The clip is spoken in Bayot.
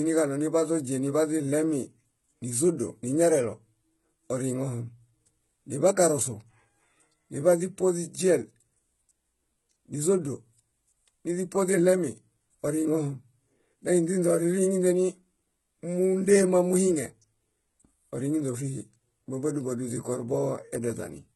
niḃaźoźiel niḃaźiɭemi nízodo niñarelo, oriŋohom. Naḃakarosu, niḃaźipuoziźiel nízodo niźipuoźiɭemi, oriŋohom. Náinźinźe oririŋinźe ni múndama muhiŋe, oriŋinźe ófihi. Bábadubadu źikorubo ediaźiani.